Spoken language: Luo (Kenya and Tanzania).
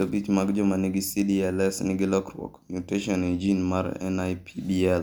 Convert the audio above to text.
mag joma nigi CdLS nigi lokruok (mutation) e gene mar NIPBL.